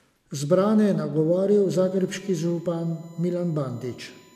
Zbrane je nagovoril zagrebški župan Milan Bandić.